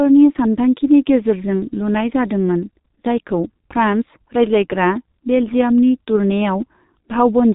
सान्थांखिनि गेजेरजों लुनाय जादोंमोन, जायखौ फ्रान्स रायज्लायग्रा बेल्जियामनि टुर्नेईआव भाउबनजों